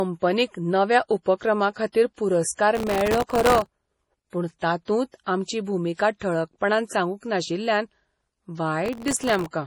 कंपनीक नव्या उपक्रमाखातीर पुरस्कार मेळ्ळो खरो पूण तातूंत आमची भुमिका ठळकपणान सांगूंक नाशिल्ल्यान वायट दिसलें आमकां.